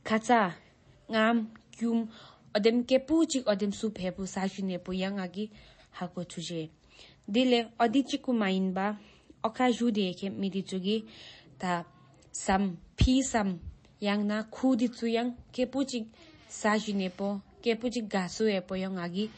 ང་གི་ཧ་ཁོ་ཆུ་པོ ཨིན། དེ་ལེགས ཨོ་ཁའི་ མེ་དེ་ཆུ་གི སམ་ན་ལེགས ཁུ་སམ་ དེ་ལོ་སེན་བདེ་ལོ་གེ་ཕུའི་ ག་ཆུ་ཁྱབ་ཧེ་ཧལ ང་གི་